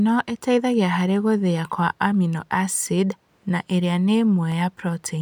ĩno ĩteithagia harĩ gũthĩa kwa amino acid, na ĩrĩa nĩ ĩmwe ya proteini